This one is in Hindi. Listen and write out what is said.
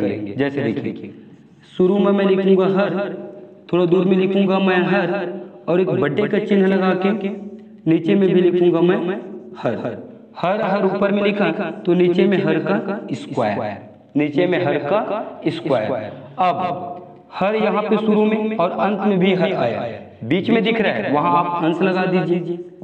करेंगे जैसे देखिए शुरू में मैं लिखूँगा हर थोड़ा दूर में लिखूँगा मैं हर और एक बटे का चिन्ह लगा के नीचे में भी लिखूँगा मैं हर हर हर ऊपर में लिखा तो नीचे में हर का स्क्वायर नीचे में हर का स्क्वायर अब हर यहाँ पे शुरू में और अंत में भी हर आया बीच में दिख रहा है वहाँ आप अंश लगा दीजिए